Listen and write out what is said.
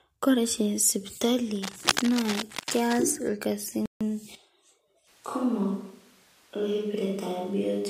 wore oshi sipitali keas irkasin kumok oipirta bietisho